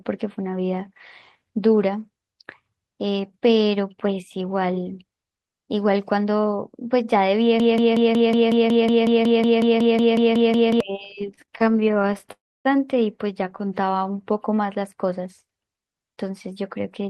porque fue una vida dura, eh, pero pues igual, igual cuando pues ya de vieja cambió bastante y pues ya contaba un poco más las cosas. Entonces yo creo que